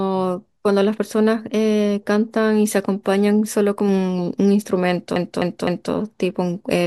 como cuando las personas eh, cantan y se acompañan solo con un instrumento, tipo un-